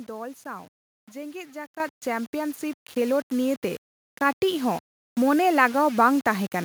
ᱫᱚᱞ ᱥᱟᱣ ᱡᱮᱜᱮᱫ ᱡᱟᱠᱟᱫ ᱪᱮᱢᱯᱤᱭᱚᱱ ᱥᱤᱯ ᱠᱷᱮᱞᱚᱸᱰ ᱱᱤᱭᱟᱹᱛᱮ ᱠᱟᱴᱤᱪ ᱦᱚᱸ ᱢᱚᱱᱮᱞᱟᱜᱟᱣ ᱵᱟᱝᱛᱟᱦᱮᱸ ᱠᱟᱱᱟ